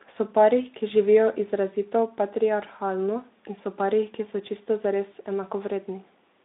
So pari, ki živijo izrazito patriarhalno, in so pari, ki so čisto zares enakovredni.